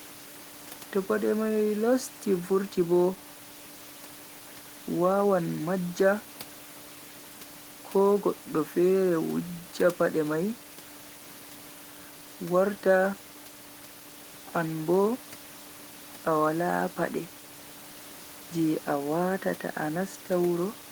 To pade mai losti vurti bo wawan majja ko goddo fere wujja pade mai warta an bo a wala pade je a watata a nasta wuro